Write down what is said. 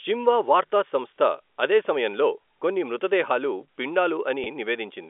Xinhua వార్తా సంస్థ, అదే సమయంలో, కొన్ని మృతదేహాలు పిండాలు అని నివేదించింది.